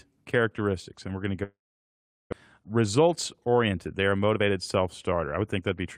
characteristics, and we're going to go Results oriented. They are motivated self starter. I would think that'd be true